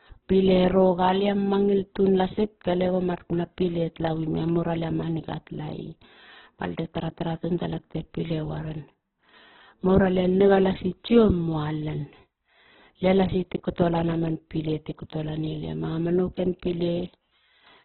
Pile ro galie mamangil tun hasik. galego mar pile talawi me? Mora lia ma niga talayi. balte taratara tun talak te pile waren. Lie niga lasi tsiom. mualen lia lasi ti katto lana man pile ti kato lani lia. mamanu ken pile